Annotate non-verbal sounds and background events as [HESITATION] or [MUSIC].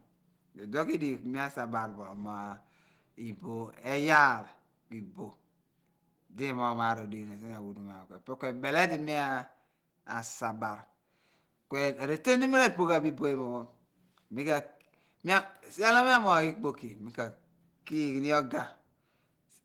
iduon ku idighi ku mi asabar bo mo iboh eyaal ku iboh di emoogh maar odighinom sien aghudum mo aami. Ku epe ku ebel edi mi asabar ku areten di mi ra boh ghan bo iboh pho iphenpho [HESITATION] sia lo mi amoogh ikpoki mi ka kiigh ni ogah